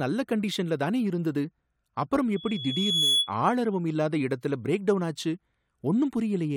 நல்ல கண்டிஷன்ல தானே இருந்தது, அப்பறம் எப்படி திடீர்னு ஆள் அரவம் இல்லாத இடத்துல பிரேக் டவுன் ஆச்சு, ஒன்னும் புரியலயே!